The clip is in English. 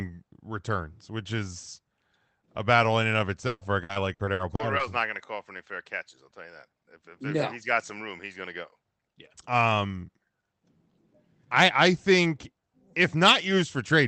returns, which is a battle in and of itself for a guy like Cordarrelle Patterson. Cordarrelle's not going to call for any fair catches. I'll tell you that. If, if, no. if he's got some room, he's going to go. Yeah. Um, I I think if not used for trade